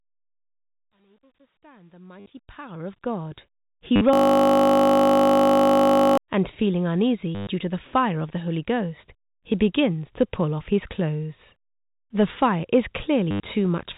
cultist. Unable to stand the mighty power of God, he rolls and feeling uneasy due to the fire of the Holy Ghost, he begins to pull off his clothes. The fire is clearly too much for